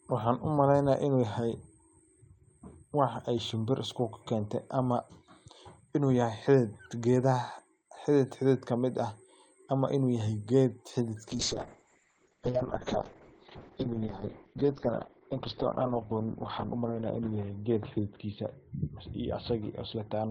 waxaan u malaynaya inu yahay wax ay shimbir iskukakeente ama inu yahay xidid geedaha xidid xidid kamid ah ama inu yahay geed xididkiisa ayan arka inu yahay geedkan inkasto aan aqoonin waxaan umalaynaya inu yahay geed xididkiisa iyo asago is wataan